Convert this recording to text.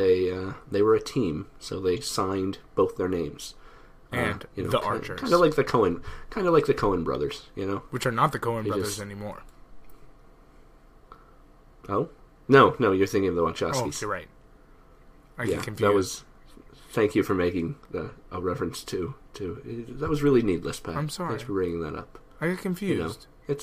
they uh, they were a team, so they signed both their names. Ah, and uh, you know, the kind, Archers, kind of like the Coen, kind of like the Coen brothers, you know, which are not the Coen brothers just... anymore. Oh no, no, you're thinking of the Wachowskis. Oh, you're right. I yeah, that was. Thank you for making the, a reference to to that was really needless, Pat. I'm sorry. Thanks for bringing that up. I get confused. You know, it's